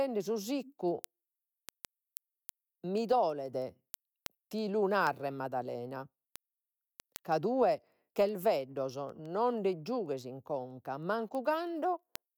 andende su siccu, mi dolet ti lu narrer Madalena. Ca tue cherveddos nonde giughes in conca, mancu cantu